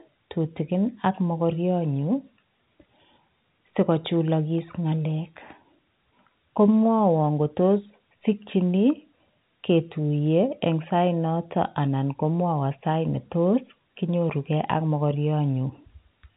tutigin ak mokorionyun sikochulokis ng'alek, komwowon kole tos sikyin keng'alal en sait noton anan komwowon sait netos kinyorugei ak mokorionyun.